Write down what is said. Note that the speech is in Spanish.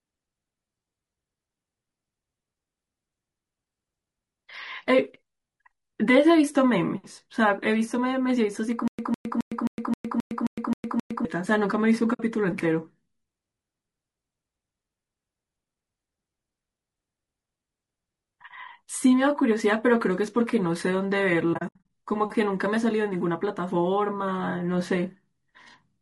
Eh, de ese he visto memes. O sea, he visto memes y he visto así como completa. O sea, nunca me he visto un capítulo entero. Sí me da curiosidad, pero creo que es porque no sé dónde verla. Como que nunca me ha salido en ninguna plataforma, no sé.